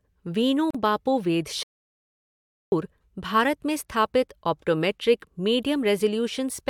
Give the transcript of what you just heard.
वीनू बापू वेधशाला, कवलूर, भारत में स्थापित ऑप्टोमेट्रिक मीडियम रिज़ोल्यूशन